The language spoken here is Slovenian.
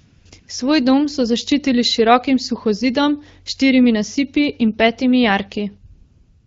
Svoj dom so zaščitili s širokim suhozidom, štirimi nasipi in petimi jarki.